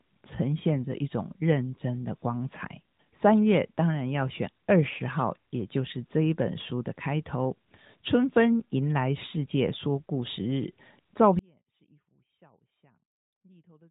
呈现着一种认真的光彩。三月当然要选二十号，也就是这一本书的开头。春分迎来世界说故事日，照